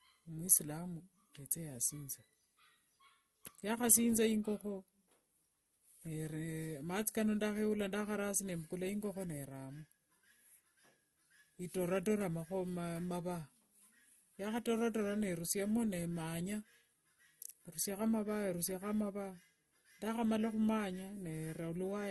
mwisilamu yethe asinzire. yakhasinza ingokho nere mathi kano ndakhayula ndarasa, nembukula ingokho neramo, itoratora makho mava. Niyakhatoratora, nerusiamo nemanya, rusiakho mava, rusiakho mava. Ndakhamala khumanya, nera luwaya